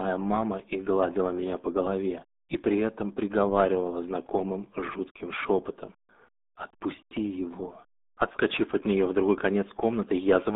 моя мама и гладила меня по голове, и при этом приговаривала знакомым жутким шепотом. «Отпусти его!» Отскочив от нее в другой конец комнаты, я